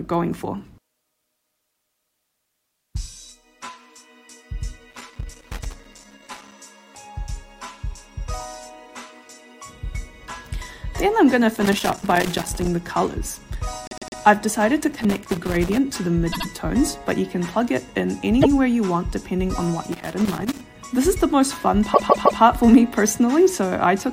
going for. Then I'm going to finish up by adjusting the colours. I've decided to connect the gradient to the midtones, but you can plug it in anywhere you want depending on what you had in mind. This is the most fun part for me personally, so I took